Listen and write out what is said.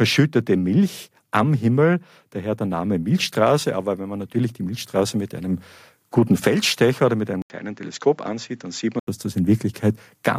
verschüttete Milch am Himmel, daher der Name Milchstraße. Aber wenn man natürlich die Milchstraße mit einem guten Feldstecher oder mit einem kleinen Teleskop ansieht, dann sieht man, dass das in Wirklichkeit ganz,